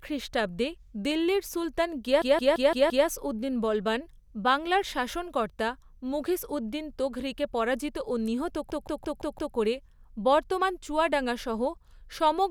খ্রিষ্টাব্দে দিল্লীর সুলতান গিয়াস উদ্দিন বলবান বাঙলার শাসনকর্তা মুঘীসউদ্দিন তোঘরীকে পরাজিত ও নিহত করে বর্তমান চুয়াডাঙ্গাসহ সমগ্র